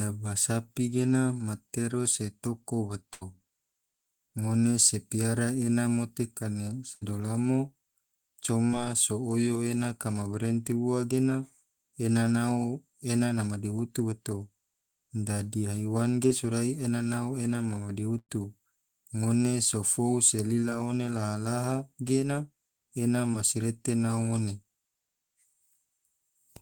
sedaba sapi gena matero se toko bato ngone se piara ena mote kene sado lamo coma so oyo kama barenti ua gena ena nau ena na madihutu bato, dadi haiwan ge sorai mena nau ena na madihutu ngone so fu so lila laha-laha gena ena masirete nau ngone.